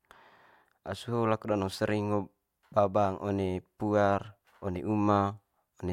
Asu ho laku danong sering ngo ba bang one puar, one uma, one